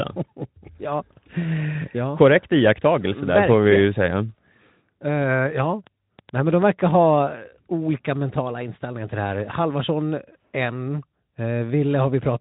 ja. ja. Korrekt iakttagelse där Verkligen. får vi ju säga. Uh, ja. Nej men de verkar ha olika mentala inställningar till det här. Halvarsson en, eh, Ville har vi pratat